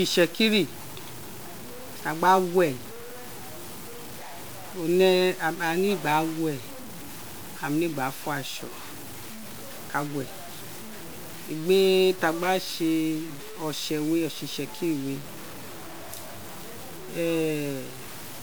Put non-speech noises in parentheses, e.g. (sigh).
itsekiri ti a gue one a ne ni gba gue la mi mi gba fo aso ka gue egbe ti a gba se o se we ose itsekiri we (hesitation)